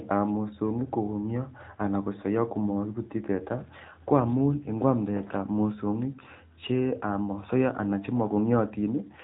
mosongik kokongio ana kosoiyo komakibutyi teta, ko angamun ingwam teta mosongik che aa mosoiyo ana chemakongiotin ii,